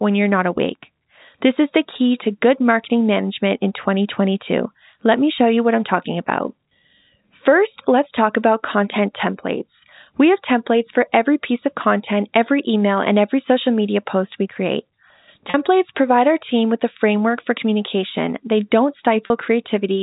when you're not awake. This is the key to good marketing management in 2022. Let me show you what I'm talking about. First, let's talk about content templates. We have templates for every piece of content, every email, and every social media post we create. Templates provide our team with a framework for communication. They don't stifle creativity,